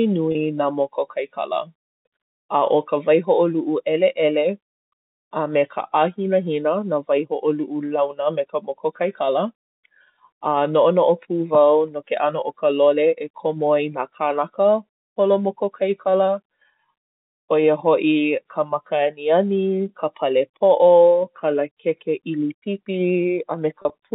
nui nā mokokaikala. A, ʻo ka waihoʻoluʻu ʻeleʻele a me ka ʻāhinahina nā waihoʻoluʻu launa me ka mokokaikala. A noʻonoʻo pū wau no ke ʻano o ka lole e komo ai nā kānaka holo mokokaikala. ʻO ia hoʻi ka maka aniani, ka pale poʻo, ka lakeke ʻili pipi, a me ka